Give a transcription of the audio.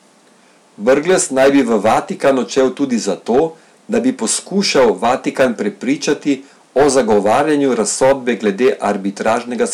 Brglez naj bi v Vatikan odšel tudi zato, da bi poskušal Vatikan prepričati o zagovarjanju razsodbe glede arbitražnega